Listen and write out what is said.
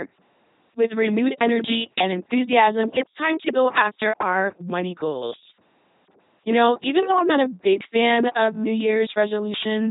With renewed energy and enthusiasm, it's time to go after our money goals. You know, even though I'm not a big fan of New Year's resolutions